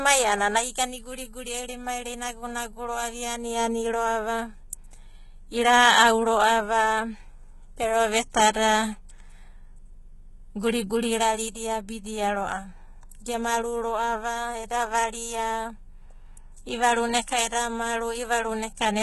vemai a'anai iga iguriguri emai ro'a inagunagu ro'ava o aniani ro'ava, i ra'au ro'ava, perovetada, guriguri rarida iabi ro'ava. Gemaru ro'ava eda varia, i'ivaruna eka eda maru, i'ivaruna eka